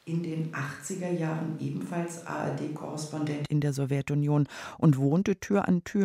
in den 80er Jahren ebenfalls ARD-Korrespondent in der Sowjetunion und wohnte Tür an Tür